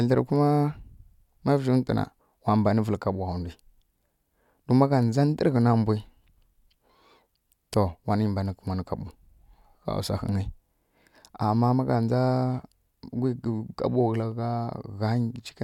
kuma ma vǝzjintwuna wa mbanǝ vǝlǝ kaɓowa ndwi don manǝgha dza ndǝr ghǝna mbwi na to wani mbanǝ kumanǝ kaɓo ɦaa wsa hǝngyi ama magha ndza ghwi kaɓo nakǝla gha gha chika